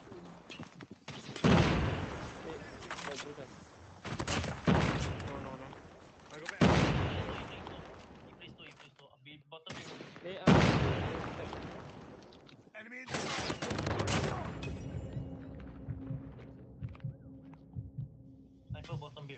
steps go back. He plays two, he plays two. Be bottom be. They are. Enemy in Sniper bottom